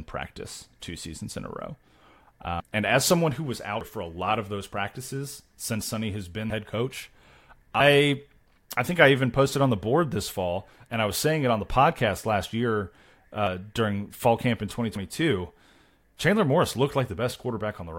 practice two seasons in a row. Um, and as someone who was out for a lot of those practices since Sonny has been head coach, I I think I even posted on the board this fall, and I was saying it on the podcast last year uh, during fall camp in 2022. Chandler Morris looked like the best quarterback on the